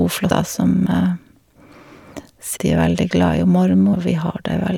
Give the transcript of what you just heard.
flotte som sier de er veldig glad i hun mormor, og vi har det